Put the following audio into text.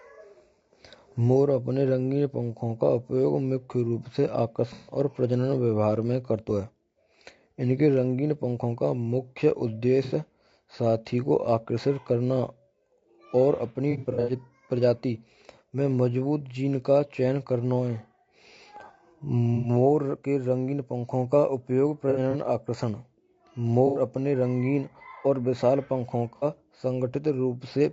Mor apane rangeen pankhon ka upayog mukhy roop se aakarshan aur prajanan vyavhar mai karto hain. Inakee rangeen pankhon ka mukhy uddesh saathi ko aakarshit karana aur apane prajaati mein majaboot cheen ka chayan karano hai. Mor ke rangeen pankho ka upyog prajanan va akarshan: Mor apne rangeen aur visaal pankho ka sanghathit rup se